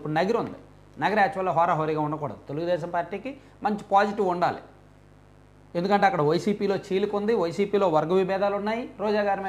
ఇప్పుడు నగరం ఉంది నగర యాక్చువల్గా హోరాహోరీగా ఉండకూడదు తెలుగుదేశం పార్టీకి మంచి పాజిటివ్ ఉండాలి ఎందుకంటే అక్కడ వైసీపీలో చీలుకుంది వైసీపీలో వర్గ విభేదాలు ఉన్నాయి రోజా గారి